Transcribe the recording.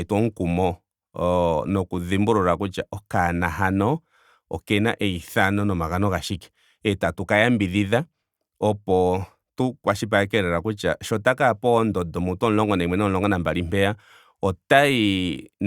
yetu omukumo. o- o--noku dhimbulula kutya okaana hano okena eithano nomagano gashike. Etatu ka yambdihidha opo tu kwashilipaleke lela kutya sho ta ka ya pondondo mutu omulongo nayimwe nomulongo nambali mpeya otayi